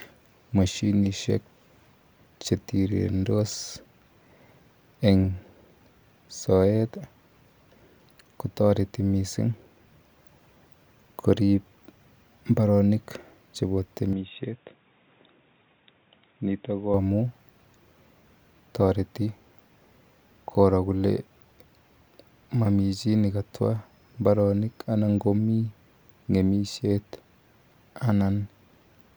Mashinisiek chetirirendos en soet ih , kotareti missing korib mbarenik chebo temisiet. Nito toreti koro kole mamichi nekatwa mbarenik anan Mami ng'emisiet anan